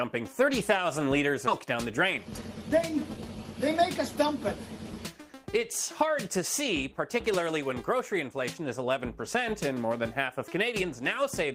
dumping 30,000 liters milk down the drain. They, they make us dump it. It's hard to see, particularly when grocery inflation is 11% and more than half of Canadians now say